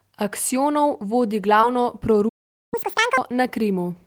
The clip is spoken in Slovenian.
Aksjonov vodi glavno prorusko stranko na Krimu.